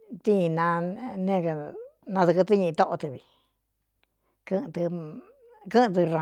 tínna ne nadɨkɨ tɨ́ ñiꞌi tóꞌo tɨ vi kɨꞌɨn tɨ